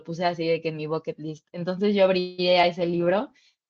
puse así de que en mi bucket list. Entonces yo abrí a ese libro